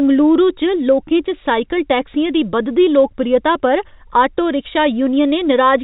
बैंगलुरू च लोकें च साइकल टैक्सियें दी बधदी लोकप्रियता पर आटो रिक्शा यूनियनें नराजगी